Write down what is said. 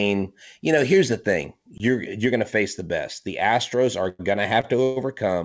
mean, you know, here's the thing: you're you're going to face the best. The Astros are going to have to overcome